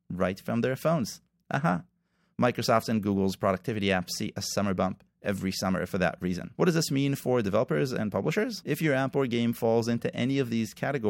right from their phones. Aha. Uh-huh. Microsoft and Google's productivity apps see a summer bump every summer for that reason. What does this mean for developers and publishers? If your app or game falls into any of these categories